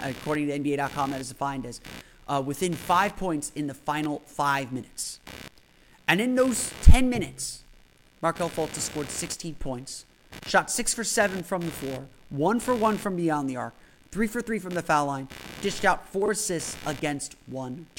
according to NBA.com, that is defined as uh, within five points in the final five minutes. And in those 10 minutes, Markelle Fultz scored 16 points, shot six for seven from the floor, one for one from beyond the arc, three for three from the foul line, dished out four assists against one